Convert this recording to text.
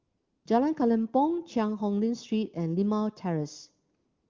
Jalan Kelempong Cheang Hong Lim Street and Limau Terrace